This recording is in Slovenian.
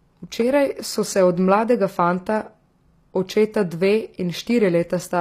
Včeraj so se od mladega fanta, očeta dve in štiri leta